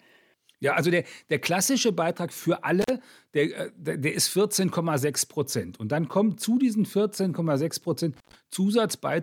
Ja, also der, der klassische Beitrag für alle, der, äh, der ist 14,6 Prozent. Und dann kommen zu diesen 14,6 Prozent Zusatzbeiträge